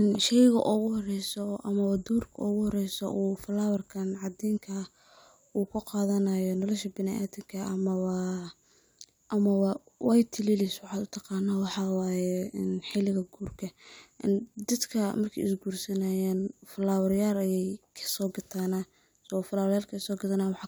sheyga ugu horeso ama dorka uguhoreyso uu flawarkan cadinka ah uu nkaqadanayo nolosha bini adamka ama wa white lillys waxaa u taqanan waxaa waye in xiliga gurka dadka markay is gursanayan flawaryal ayay kasogatanah, so flawaryalka sogadanayan waxaa